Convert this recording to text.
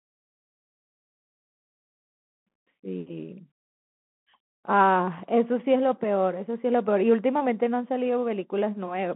sí. Ah, eso sí es lo peor, eso sí es lo peor. Y últimamente no han salido películas nuevas,